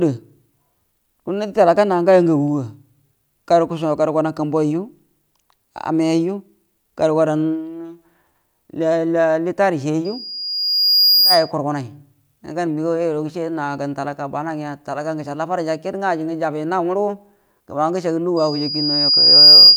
də gumnati talaka na ngayo ngaguga garu-garu gadan kumbu wariju amai yaiju gara gadau lili-litari shiyaiju ngayo kurgunairo gan higa yoyuro gəshe na gan talaka bana nya talaka ngə gəshal dafarauja ked nga na ajingə jabe nau murugo gəma gəshagu luguga au gujakunnauyo yo